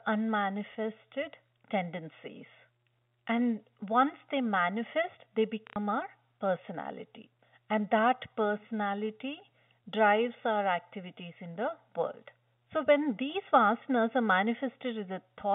unmanifested tendencies. And once they manifest, they become our personality. And that personality drives our activities in the world. So, when these vasanas are manifested at the thought